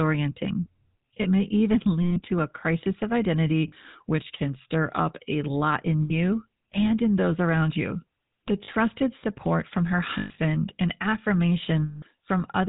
disorienting. It may even lead to a crisis of identity, which can stir up a lot in you and in those around you. The trusted support from her husband and affirmation from other